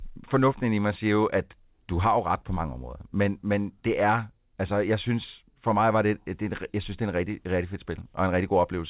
fornuften inde i mig siger jo, at du har jo ret på mange områder, men, men det er, altså jeg synes, for mig var det, det jeg synes, det er en rigtig, rigtig fedt spil, og en rigtig god oplevelse,